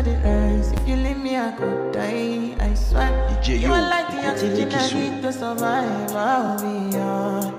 the rise? If you leave me, I could die, I swear. DJ, you are like the oxygen I need to survive, I'll be